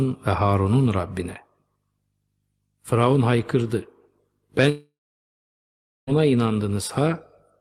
ve Harun'un Rabbine. Firavun haykırdı, ben ona inandınız ha?